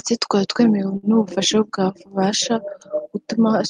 tukaba twemeye n’ubufasha bwabasha gutuma